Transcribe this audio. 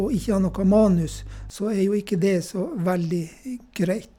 Og ikke ha noe manus, så er jo ikke det så veldig greit.